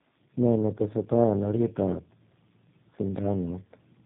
nee netesetai en oriit ab sindaneet